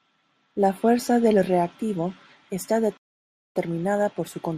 La fuerza del reactivo está determinada por su